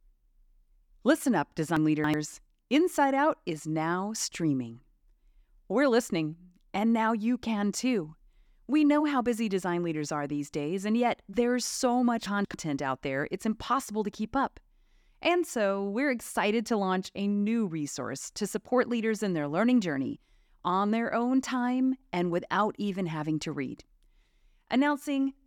Listen up, design leaders. Inside Out is now streaming. We're listening, and now you can too. We know how busy design leaders are these days, and yet there's so much content out there, it's impossible to keep up. And so, we're excited to launch a new resource to support leaders in their learning journey on their own time and without even having to read. Announcing